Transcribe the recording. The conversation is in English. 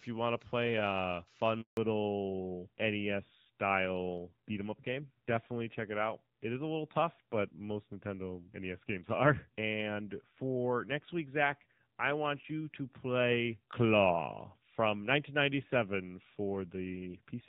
if you want to play a fun little NES style beat 'em up game. Definitely check it out. It is a little tough, but most Nintendo NES games are. And for next week, Zach, I want you to play Claw from 1997 for the PC.